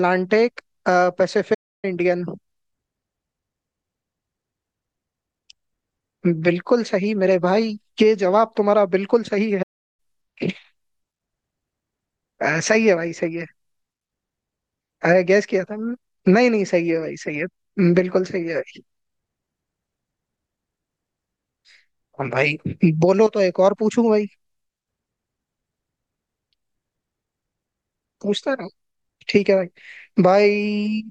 Atlantic Pacific Indian बिल्कुल सही मेरे भाई ये जवाब तुम्हारा बिल्कुल सही अ, सही है भाई सही है अरे गैस किया था मैंने। नहीं नहीं सही है भाई सही है हम्म, बिल्कुल सही है भाई हम भाई बोलो तो एक और पूछूं भाई पूछता रहो ठीक है भाई भाई